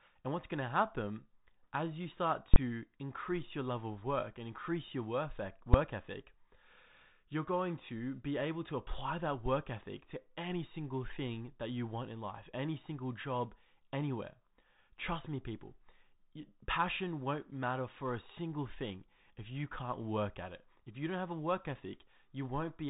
And what's going to happen as you start to increase your level of work and increase your work, work ethic, you're going to be able to apply that work ethic to any single thing that you want in life, any single job, anywhere. Trust me, people, passion won't matter for a single thing if you can't work at it. If you don't have a work ethic, you won't be